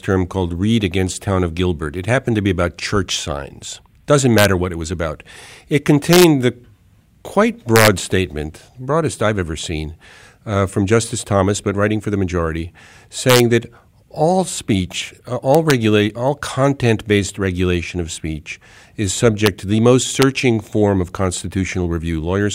term called Reed against Town of Gilbert. It happened to be about church signs. Doesn't matter what it was about. It contained the quite broad statement, broadest I've ever seen, uh, from Justice Thomas, but writing for the majority, saying that all speech, uh, all regulate, all content-based regulation of speech is subject to the most searching form of constitutional review. Lawyers